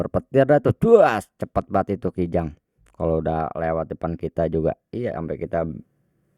petir dah tuh cepet banget itu kijang kalau dah lewat depan kita juga iya ampe kita